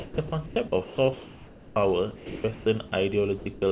and the concept of soft power Western ideological